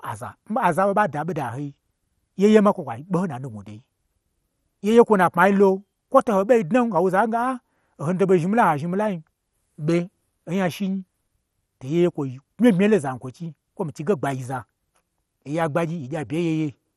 aza, n aza n ɓa ɓa da ɓo da n hoi, yeye ma kwon kwa ɓoho n na nu gnwu doi, yeye kwo n na pmai lo, kwo to ho ɓodna, hawo zan ge, aaa, ohonu to ɓo zhni ɓo yen, a zhni milai ha zhni milai, ɓe anya shi nyi, to yeye kwo bmya bmya yi lon zankwochi, a mii chige gbagyiza, oya gba gyi yi gyabye nyeye,